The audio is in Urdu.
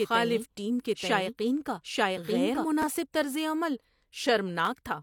مخالف ٹیم کے تئیں شائقین کا غیر مناسب طرز عمل شرمناک تھا۔